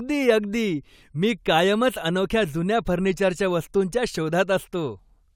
अगदी अगदी! मी कायमच अनोख्या जुन्या फर्निचरच्या वस्तूंच्या शोधात असतो.